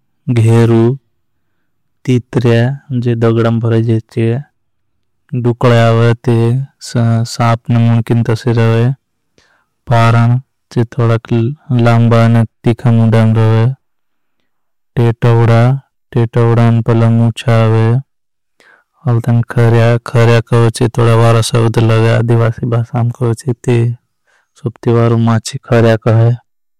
घेरू। तीत्रिय जे दगडम भरजे चे आवे ते। साप न मुणकिन तसी रवे पारण जे तोड़ा की लामबा। न तीखा मुणडान रवे टेटवड़ा न। पहला मुच्चा आवे अलधन खर्या खर्या कवचे तोड़ा। वारसावद लगा दिवासी भासाम कवचे ती सुप्तिवारु। माची खर्या कवहे।